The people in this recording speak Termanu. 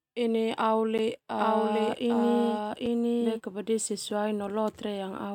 Au le sesuai no lotre yang au